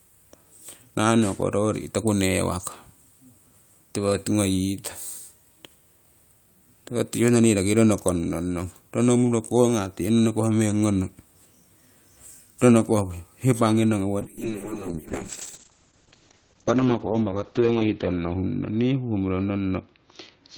nahahno hoko rori' toku newakong tiwo ngoyee tong tiwo tihunno nii roki rono konnong nong rono muro konga ti ronokoh meng ngono ronnokoh hipangii nong owo ri'nono rono mirong impah namaku ongwako tiwo ngoyii tong nii huhumuro nonno